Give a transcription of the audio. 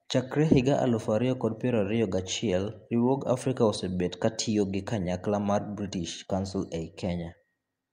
Chakre higa elufu ariyo kod piero ariyo gachiel, riwruog Africa osebet katiyo gi kanyakla mar British Council ei Kenya.